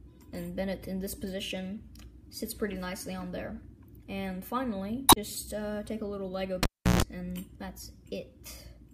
and bend it in this position. Sits pretty nicely on there. And finally, just uh, take a little Lego and that's it.